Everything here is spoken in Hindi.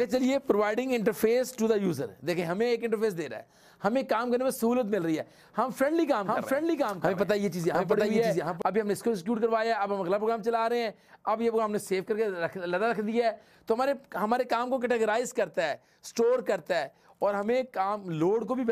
चलिए providing interface to the user देखिए हमें एक इंटरफेस दे रहा है हमें काम करने में सहूलत मिल रही है हम फ्रेंडली काम कर रहे हैं हमें पता है ये चीज़ यहाँ पड़ी हुई है अभी हमने इसको एक्सक्यूट करवाया है अब हम अगला प्रोग्राम चला रहे हैं अब ये प्रोग्राम हमने सेव करके रख लदा रख दिया है तो हमारे हमारे काम को कैटेगराइज करता है स्टोर करता है और हमें काम लोड को भी